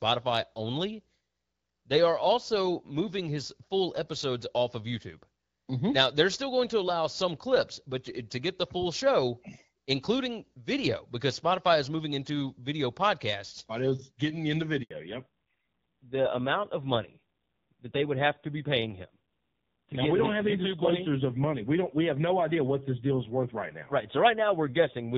Spotify only, they are also moving his full episodes off of YouTube. Mm-hmm. Now, they're still going to allow some clips, but to, to, get the full show, including video, because Spotify is moving into video podcasts. Audio's getting into video, yep. The amount of money that they would have to be paying him now we don't have any YouTube disclosures money. of money. We don't. We have no idea what this deal is worth right now. Right. So right now we're guessing,